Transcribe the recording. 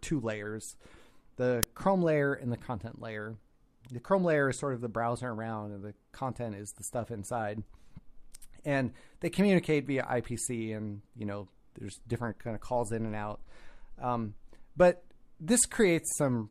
two layers the chrome layer and the content layer the Chrome layer is sort of the browser around, and the content is the stuff inside. And they communicate via IPC, and you know, there's different kind of calls in and out. Um, but this creates some